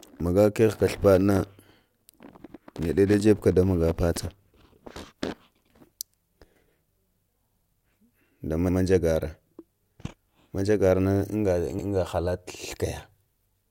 məgə keghəka thapəɗə nənə neɗi də gabka dəməgə pəca də ma ŋagərə, məjəgarə nə innə hələta ghlaha ya,